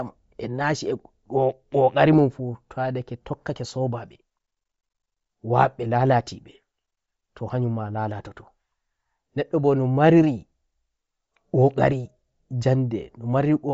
eh naci eh naci eh " ko kokari mun fu to yadake tokkake sobabewabbe lalati mbeto ha nyum ma lalatotoneddo bo no mariri kokari njande no mariri